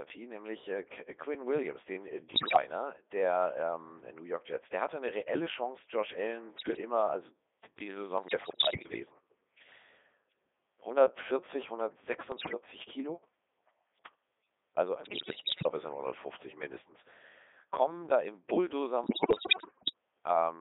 Partie, nämlich äh, Quinn Williams, den äh, D-Liner der ähm, New York Jets. Der hatte eine reelle Chance, Josh Allen für immer, also die Saison wäre vorbei gewesen. 140, 146 Kilo. Also angeblich, ich glaube, es sind 150 mindestens kommen da im Bulldozer-Modus an. Ähm,